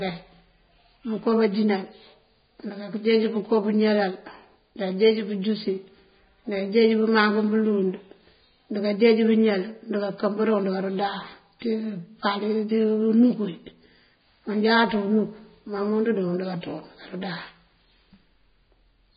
kay, mëënko banjínal: ndënká pëënjeej bënko bëëñalal, nanjeej bëënjúsi, nanjeej bëmangú bëlund, und kanjeej bëñal und kankëmbërin und koorúdáan. Ţí palu dí unuk wí unjáaţ uwundo káanţú und kudáan.